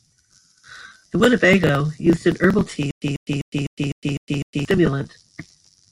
The Winnebago used an herbal tea stimulant.